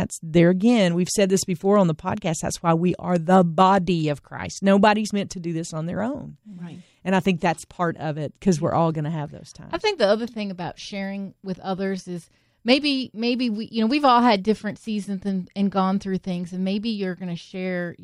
that's there again. We've said this before on the podcast. That's why we are the body of Christ. Nobody's meant to do this on their own. Right. And I think that's part of it because we're all going to have those times. I think the other thing about sharing with others is maybe, maybe we, you know, we've all had different seasons and, and gone through things. And maybe you're going to share